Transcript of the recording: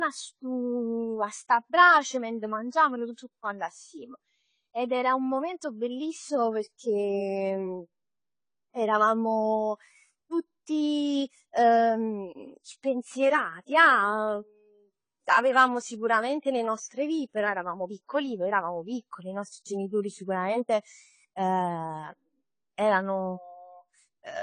a stu, a sta brace mentre mangiavan tutt quant assiem. Ed era un momento bellissimo perchè eravamo tutti spensierati ja, avevamo sicuramente le nostre vite, però eravamo piccolini, noi eravamo piccoli, i nostri genitori sicuramente erano